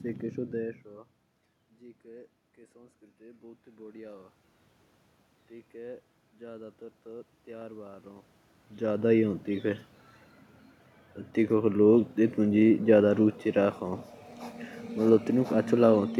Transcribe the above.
की संस्कृति में जो ये त्योहार होते हैं वो वहाँ ज़्यादा मनाते